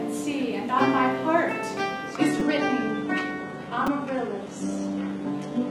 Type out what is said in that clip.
and see, and on my heart is written Amaryllis.